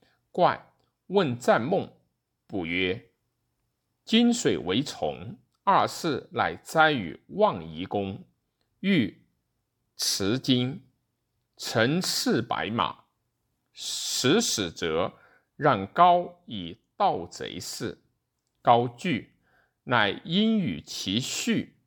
怪问战梦，不曰金水为从。二世乃斋于望夷宫，欲持金乘赤白马，使使者让高以盗贼事。高句乃因与其婿